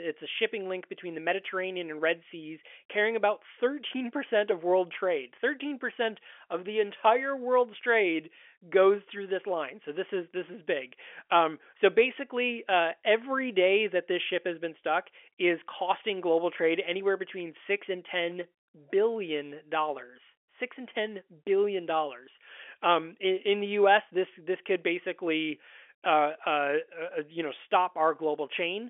it's a shipping link between the Mediterranean and Red Seas, carrying about 13% of world trade. 13% of the entire world's trade goes through this line. So, this is this is big. Um, so, basically, uh, every day that this ship has been stuck is costing global trade anywhere between 6 and 10 billion dollars six and ten billion dollars um in, in the us this this could basically uh, uh, uh, you know, stop our global chain